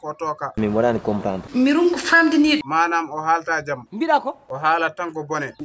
ko toka mi pas. comprendre mi ni manam o Halta Jam. mbira ko o hala tanko bone